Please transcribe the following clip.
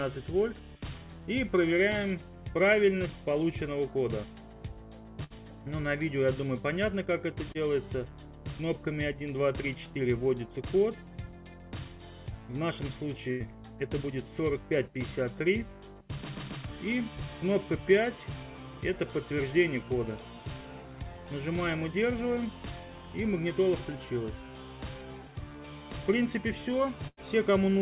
12 вольт и проверяем правильность полученного кода. Ну, на видео, я думаю, понятно, как это делается. Кнопками 1, 2, 3, 4 вводится код, в нашем случае это будет 4553. И кнопка 5 это подтверждение кода. Нажимаем, удерживаем и магнитола включилась. В принципе все. Все, кому